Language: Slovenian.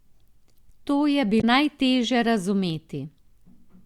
To je najteže razumeti.